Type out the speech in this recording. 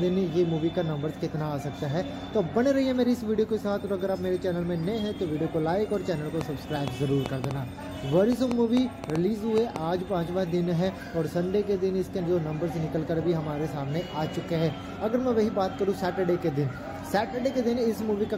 दिन ये मूवी का नंबर कितना आ सकता है तो बने रहिए मेरी इस वीडियो के साथ और अगर आप मेरे चैनल में नए हैं तो वीडियो को लाइक और चैनल को सब्सक्राइब ज़रूर कर देना वरिसम मूवी रिलीज़ हुए आज पाँचवा दिन है और संडे के दिन इसके जो नंबर्स निकल कर भी हमारे सामने आ चुके हैं अगर मैं वही बात करूँ सैटरडे के दिन सैटरडे के दिन इस मूवी का